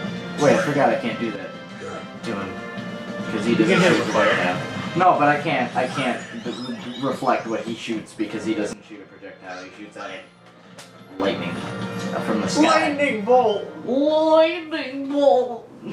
Wait, I forgot I can't do that to him because he doesn't. have a fire. the no, but I can't. I can't reflect what he shoots because he doesn't shoot a projectile. He shoots at lightning uh, from the sky. Lightning bolt. Lightning bolt.